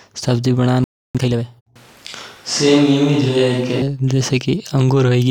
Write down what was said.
बना लेवे।